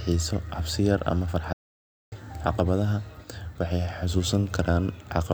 xiso yar farxad ama waxee xasusan karan